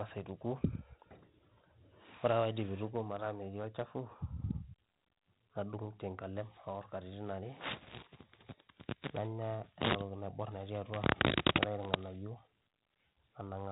aituku. Ore ake paidip aituku metaa metii olchafu, nadung' tenkalem aor katitin are, nanya enatoki naibor natii atua, naitayu irng'anayio, nanang'aa